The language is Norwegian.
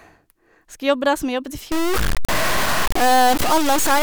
Skal jobbe der som jeg jobbet i fjor, på aldersheim.